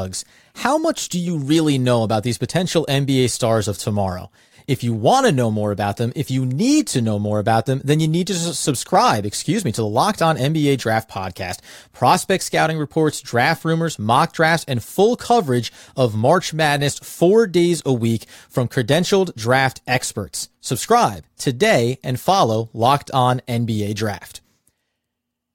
How much do you really know about these potential NBA stars of tomorrow? If you want to know more about them, if you need to know more about them, then you need to subscribe, excuse me, to the Locked On NBA Draft podcast. Prospect scouting reports, draft rumors, mock drafts, and full coverage of March Madness four days a week from credentialed draft experts. Subscribe today and follow Locked On NBA Draft.